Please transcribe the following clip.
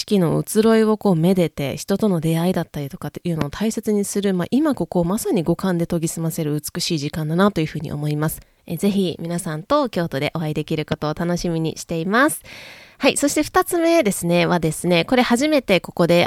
季の移ろいをこうめでて人との出会いだったりとかっていうのを大切にする、まあ、今ここをまさに五感で研ぎ澄ませる美しい時間だなというふうに思います。えぜひ皆さんと京都でお会いできることを楽しみにしています。はい。そして二つ目ですね、はですね、これ初めてここで